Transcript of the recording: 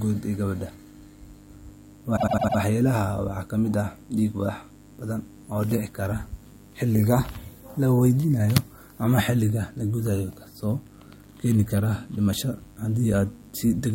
guud ee gabadha. Waxyeeladaasi waxaa ka mid ah dhiig bax badan oo dhici kara xilliga la gudayo, kaasoo keeni kara dhimasho haddii aan si